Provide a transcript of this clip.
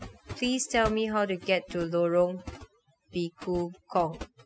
please tell me how to get to Lorong Bekukong